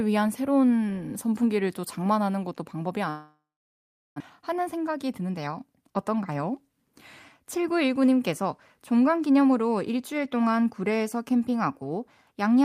위한 새로운 선풍기를 또 장만하는 것도 방법이 하는 생각이 드는데요. 어떤가요? 7919님께서 종강 기념으로 일주일 동안 구례에서 캠핑하고